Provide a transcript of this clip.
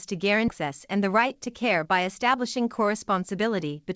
to guarantee access and the right to care by establishing corresponsibility